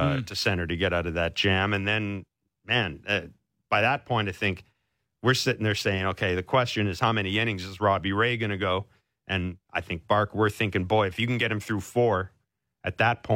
uh, mm. to center to get out of that jam. And then, man, uh, by that point, I think we're sitting there saying, okay, the question is how many innings is Robbie Ray going to go? And I think Bark, we're thinking, boy, if you can get him through four at that